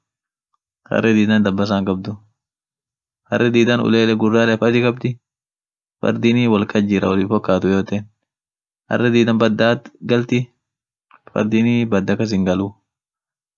hare diidan dabasa hinkabdu harre diidan ulele guraleaf adi kabdi fardinii wolkas jirra wol hinfokatu yoten, harre diidan badaaat galti, fardinii bada kas hingalu,